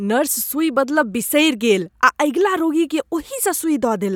nurse सुई बदलब बिसरी गेल आ अगिला रोगीकेँ ओही स सुई द